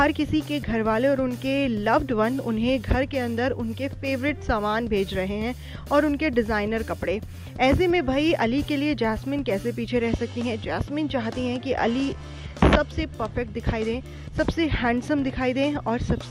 हर किसी के घर वाले और उनके लव्ड वन उन्हें घर के अंदर उनके फेवरेट सामान भेज रहे हैं और उनके डिज़ाइनर कपड़े ऐसे में भाई अली के लिए जैस्मिन कैसे पीछे रह सकती हैं जैस्मिन चाहती हैं कि अली सबसे परफेक्ट दिखाई दें सबसे हैंडसम दिखाई दें और सबसे